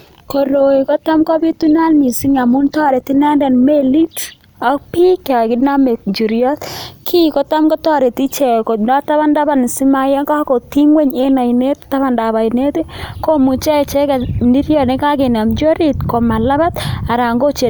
Koroi kotam kopitunat missing' amun toreti inendet melit ok biik yon kinome njiriot. Kiiy kotam kotoreti ichek kondo taban taban simayo kotiny ng'weny en oinet tabandab oinet komuche echegen njiriot nekokenomchi orit komalabat aran kocherkei